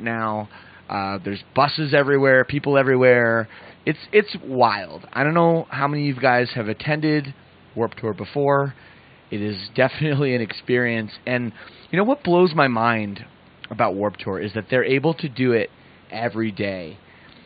now. Uh, there's buses everywhere, people everywhere. It's it's wild. I don't know how many of you guys have attended Warped Tour before. It is definitely an experience, and you know what blows my mind about Warped Tour is that they're able to do it every day.